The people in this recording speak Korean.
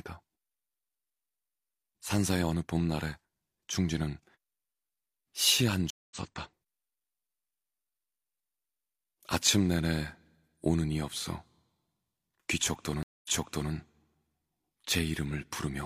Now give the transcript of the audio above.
산사의 어느 봄날에 중지는 시한 썼다. 아침 내내 오는 이 없어 귀척도는 제 이름을 부르며